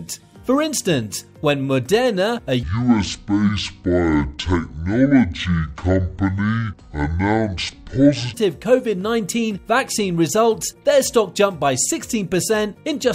For instance, when Moderna, a US based biotechnology company, announced positive COVID 19 vaccine results, their stock jumped by 16% in just